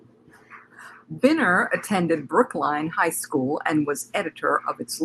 Bynner attended Brookline High School and was editor of its